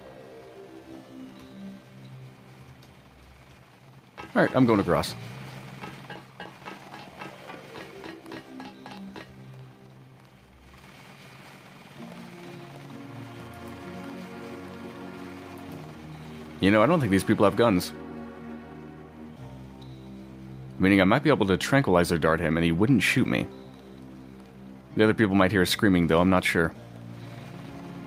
Alright, I'm going across. You know, I don't think these people have guns. Meaning I might be able to tranquilizer dart him and he wouldn't shoot me. The other people might hear us screaming though, I'm not sure.